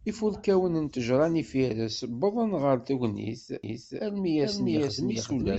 Ifurkawen n tejjṛa n yifires wwḍen-d ɣar tegnit, almi i asen-yexdem isulas.